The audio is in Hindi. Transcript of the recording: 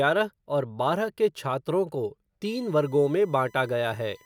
ग्यारह और बारह के छात्रों को तीन वर्गों में बाँटा गया है।